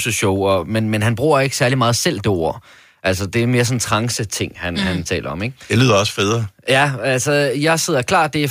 show, og, men, men han bruger ikke særlig meget selv det ord. Altså, det er mere sådan trance-ting, han, mm. han taler om, ikke? Det lyder også federe. Ja, altså, jeg sidder klar, det er